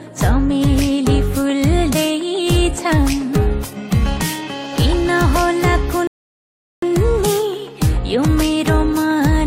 चमेली फुल्दैछ किन होला कुन्नी यो मेरोमा